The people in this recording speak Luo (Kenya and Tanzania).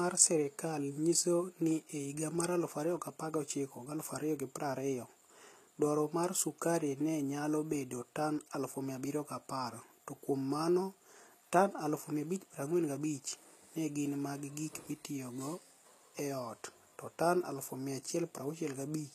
mar sirkal niyiso nii e higa mar 2019/2020, dwaro mar sukari ni e niyalo bedo tani 710,000, to kuom mano, tani 545,000 ni e gini mag gik mitiyogo e ot, to tani 165,000